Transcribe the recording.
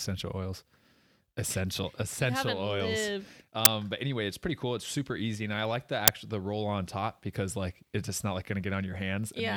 essential oils essential essential oils um, but anyway it's pretty cool it's super easy and i like the actual the roll on top because like it's just not like gonna get on your hands and yeah.